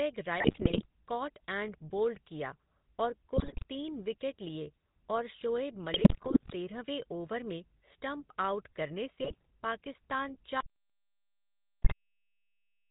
Craig Wright ने caught and bowled किया और कुल तीन विकेट लिए और शोएब मलिक को तेरहवें ओवर में स्टम्प आउट करने से पाकिस्तान चार पर